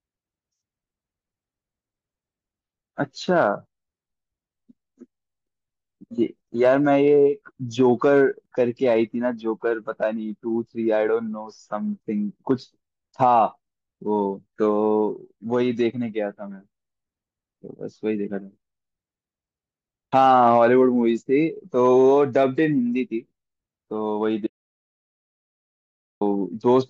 अच्छा ये यार मैं ये एक जोकर करके आई थी ना जोकर पता नहीं two three I don't know something कुछ था वो तो वही देखने गया था मैं तो बस वही देखा हाँ हॉलीवुड मूवीज थी तो वो डब्ड इन हिंदी थी तो वही तो दोस्त